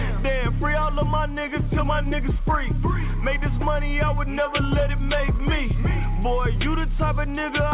Damn, free all of my niggas till my niggas free. Make this money, I would never let it make me. Boy, you the type of nigga I